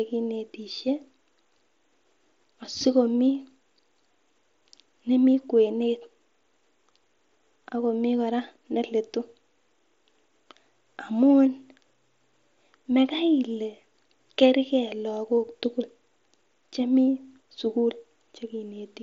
chekinetishe asikiomiii nemii kwenet ak komii neletu amun mekai ile kergee lokok tukul chemii sukul chekineti